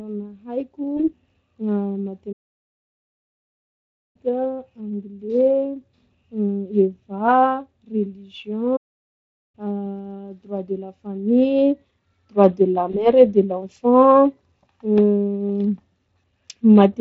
haiko: matematika, anglais, EVA, religion, droit de la famille, droit de la mere et de l'enfant,